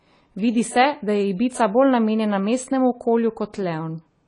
Vidi se, da je ibiza bolj namenjena mestnemu okolju kot leon.